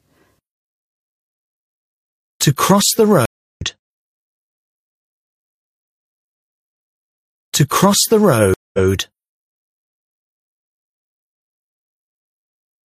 To cross the road. To cross the road.